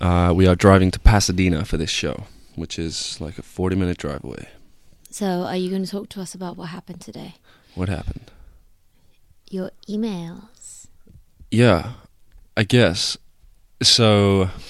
uh, we are driving to Pasadena for this show, which is like a 40 minute drive away. So, are you going to talk to us about what happened today? What happened? Your emails. Yeah, I guess. So,